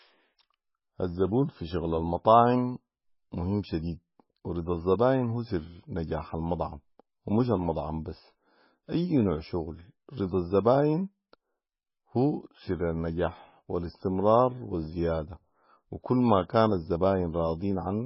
الزبون في شغل المطاعم مهم شديد ،ورضا الزباين هو سر نجاح المطعم ومش المطعم بس اي نوع شغل رضا الزباين وهو سر النجاح والاستمرار والزياده وكل ما كان الزباين راضيين عنك